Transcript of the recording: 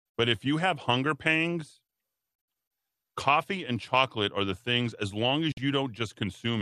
but if you have hunger pangs, coffee and chocolate are the things as long as you don't just consume